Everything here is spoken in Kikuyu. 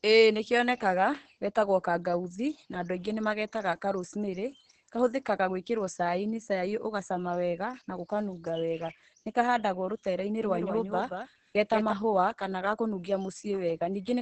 Ĩĩ nĩkĩonekaga, getagwo kangangauthi, na andũ aingĩ nĩmagetaga ka Rose Mary. Kahũthĩkaga gwĩkĩrwo caai-inĩ, caai ũgacama wega, na gũkanunga wega. nĩkahandagwo rũtere-inĩ rwa nyũmba, ge ta mahũa, kana ga kũnungia mũciĩ wega. Ningĩ